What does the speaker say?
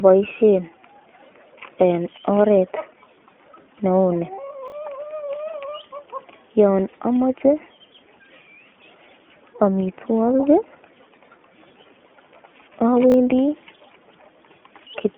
aboisyen eng oret neuni, yon amache amitwokik awendi kityo